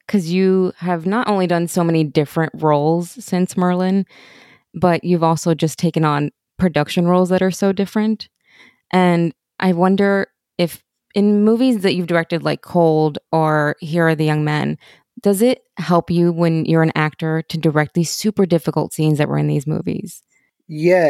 because you have not only done so many different roles since Merlin, but you've also just taken on production roles that are so different. And I wonder if in movies that you've directed, like Cold or Here Are the Young Men, does it help you when you're an actor to direct these super difficult scenes that were in these movies? Yeah,